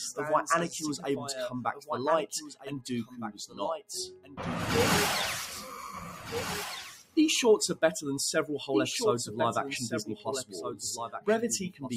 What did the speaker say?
stands as a signifier of why Anakin was able to come back to the light and Dooku was not. These shorts are better than several whole episodes of live action Disney Plus Wars. Brevity can be